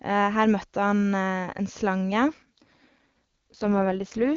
Her møtte han en slange som var veldig slu.